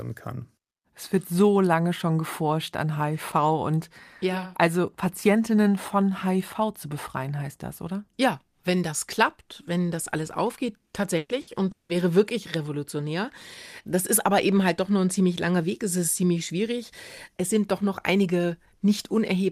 kann. Es wird so lange schon geforscht an HIV und ja. also Patientinnen von HIV zu befreien heißt das, oder? Ja, wenn das klappt, wenn das alles aufgeht, tatsächlich, und wäre wirklich revolutionär. Das ist aber eben halt doch nur ein ziemlich langer Weg, es ist ziemlich schwierig. Es sind doch noch einige nicht unerhebliche